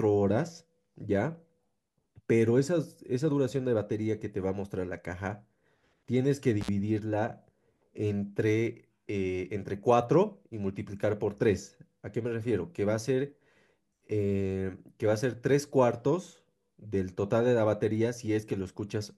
horas, ¿ya? Pero esas- esa duración de batería que te va a mostrar la caja tienes que dividirla entre, eh, entre 4 y multiplicar por 3. ¿A qué me refiero? Que va a ser, eh, que va a ser 3 cuartos del total de la batería si es que lo escuchas